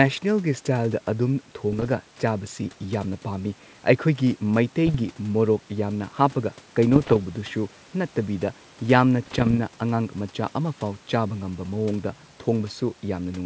ꯅꯦꯁꯅꯦꯜꯒꯤ ꯁ꯭ꯇꯥꯏꯜꯗ ꯑꯗꯨꯝ ꯊꯣꯡꯉꯒ ꯆꯥꯕꯁꯤ ꯌꯥꯝꯅ ꯄꯥꯝꯃꯤ ꯑꯩꯈꯣꯏꯒꯤ ꯃꯩꯇꯩꯒꯤ ꯃꯣꯔꯣꯛ ꯌꯥꯝꯅ ꯍꯥꯞꯄꯒ ꯀꯩꯅꯣ ꯇꯧꯕꯗꯨꯁꯨ ꯅꯠꯇꯕꯤꯗ ꯌꯥꯝꯅ ꯆꯝꯅ ꯑꯉꯥꯡ ꯃꯆꯥ ꯑꯃꯐꯥꯎ ꯆꯥꯕ ꯉꯝꯕ ꯃꯑꯣꯡꯗ ꯊꯣꯡꯕꯁꯨ ꯌꯥꯝꯅ